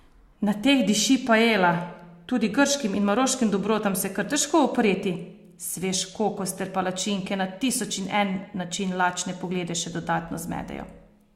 Na teh diši paela, tudi grškim in maroškim dobrotam se je kar težko upreti, svež kokos ter palačinke na tisoč in en način lačne poglede še dodatno zmedejo.